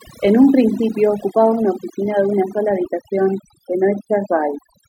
En un principio ocupaba una oficina de una sola habitación en Oyster Bay.